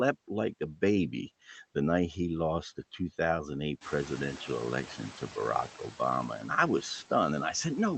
like a baby the night he lost the 2008 presidential election to Barack Obama. And I was stunned. And I said, No